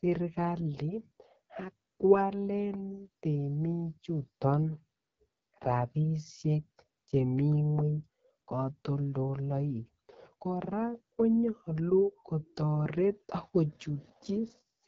ak walu temik chuton rapisiek chemi ngwany katoldoloik kora konyalu kotoret akojutyi